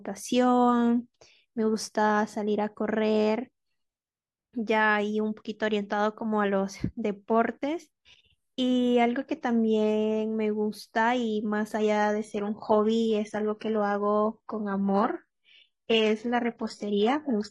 natación, me gusta salir a correr, ya ahí un poquito orientado como a los deportes. Y algo que también me gusta y más allá de ser un hobby, es algo que lo hago con amor es la repostería. Me gusta